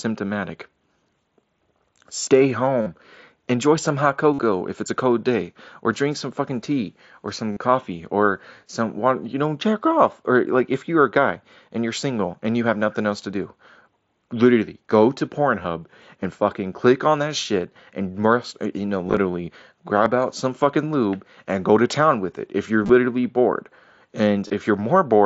stay home. Enjoy some hot cocoa if it's a cold day, or drink some fucking tea, or some coffee, or some water. You know, jack off. Or, like, if you're a guy and you're single and you have nothing else to do, literally go to Pornhub and fucking click on that shit and must, you know literally grab out some fucking lube and go to town with it if you're literally bored. And if you're more bored,